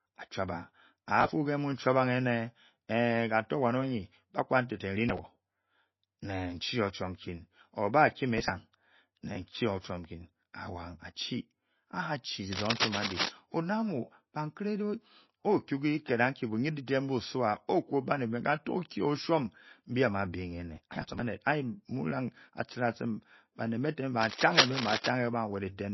a chuab ba. afu. ke mu'nchabangia ene ke'to-wan-oym-yi ba'tefe nrii ne-wo. ne-chu-chwom an'ki or ba keine esang ne nchii choum ankii. awang a chii. oned a'mu ofere lee ui ked wekii kang-kang. buwgu didym by-swa o-nk-ba ne-biem kan to okioo ochuom mbi a ma bien-a ang azong baned. mu'rang athchiring-atchiring oned mbe ba tangē ke nwet